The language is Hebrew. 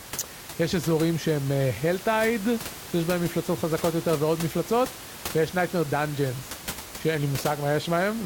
יש אזורים שהם הלטייד, אה, שיש בהם מפלצות חזקות יותר ועוד מפלצות, ויש נייטמר דאנג'נס, שאין לי מושג מה יש בהם,